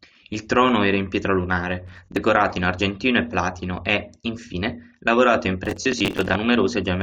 Il trono era in pietra lunare, decorato in argentino e platino e, infine, lavorato e impreziosito da numerose gemme